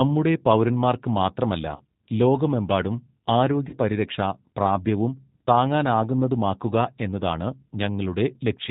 നമ്മുടെ പൗരന്മാർക്ക് മാത്രമല്ല, ലോകമെമ്പാടും ആരോഗ്യപരിരക്ഷ പ്രാപ്യവും താങ്ങാനാകുന്നതുമാക്കുക എന്നതാണ് ഞങ്ങളുടെ ലക്ഷ്യം.